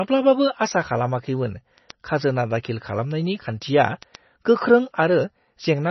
माब्लाबाबो आसा खालामाखैमोन खाजोना दाखिल खालामनायनि खान्थिया गोख्रों आरो